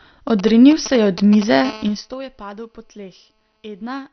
Odrinil se je od mize in stol je padel po tleh, Edna